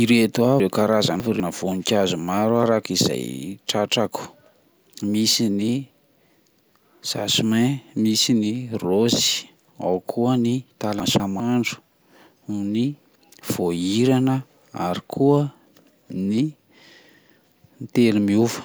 Ireto avy ireo karazana voninkazo maro arak'izay tratrako misy ny jasmin, misy ny rôsy, ao koa ny talamasoandro, ny voahirana ,ary koa ny telo miova.